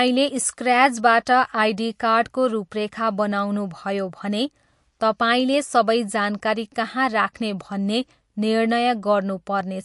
स्क्र्याचबाट ID कार्डको रूपरेखा बनाउनुभयो भने तपाईँले सबै जानकारी कहाँ राख्ने भन्ने निर्णय गर्नुपर्नेछ।